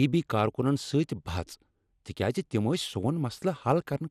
E. بی کارکنن سۭتۍ بحث تکیازِ تِم ٲسۍ سون مسلہٕ حل کرنہٕ